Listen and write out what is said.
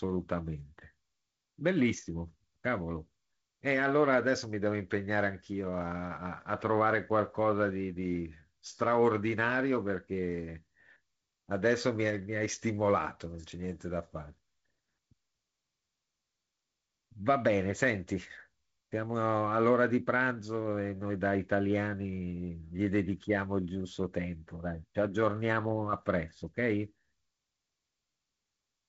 assolutamente. Bellissimo, cavolo. E allora adesso mi devo impegnare anch'io a, a- a trovare qualcosa di, di straordinario perché adesso mi hai mi hai stimolato, non c'è niente da fare. Va bene, senti. Siamo all'ora di pranzo e noi da italiani gli dedichiamo il giusto tempo, dai. Ci aggiorniamo a presto, ok?